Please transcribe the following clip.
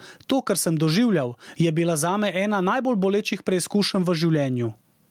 'To, kar sem doživljal, je bila zame ena najbolj bolečih preizkušenj v življenju.